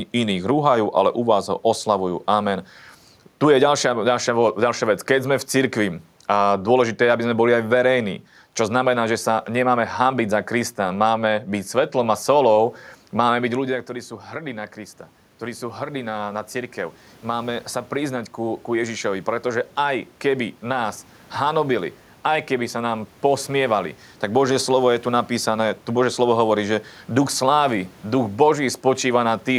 iných rúhajú, ale u vás ho oslavujú. Amen. Tu je ďalšia, ďalšia, ďalšia vec. Keď sme v cirkvi, a dôležité je, aby sme boli aj verejní, čo znamená, že sa nemáme hambiť za Krista, máme byť svetlom a solou, máme byť ľudia, ktorí sú hrdí na Krista ktorí sú hrdí na, na církev. Máme sa priznať ku, ku Ježišovi, pretože aj keby nás hanobili, aj keby sa nám posmievali, tak Božie slovo je tu napísané, tu Božie slovo hovorí, že duch slávy, duch Boží spočíva na tých,